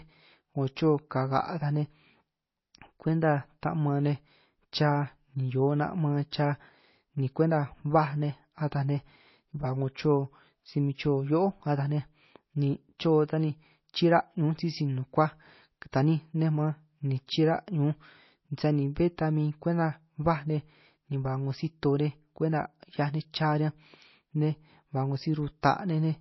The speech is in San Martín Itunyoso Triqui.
'ngo chio kaga' ataj nej kwenta ta'man nej cha ni hio na'man cha, ni kwenta baj nej ata nej ba 'ngo chio si min chio hio'ó ataj nej, ni chio ta ni chira' ñunj sisi nukuaj taninj nej man ni chira' ñunj, sani bé ta min kwenta baj nej ni ba 'ngo sito nej kwenta ki'hiaj nej cha riñanj ni ba 'ngo si rutaj nej nej.